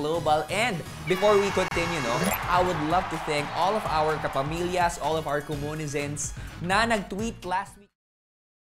Global. And before we continue, no, I would love to thank all of our kapamilyas, all of our comunizens na nag-tweet last week dahil